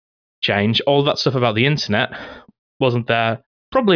change. All that stuff about the internet wasn't there. Probably a